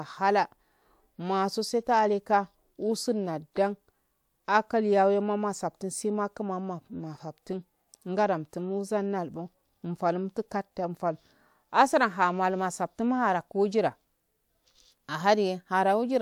wahala masusulta hhika umtana daa akar hiyayenmassftun sima kumama hiyaptun ndarantun uzanandin nfahudum tulean fal asudan nahan maha humasaptunaea kwejiin ahaniye hara wejira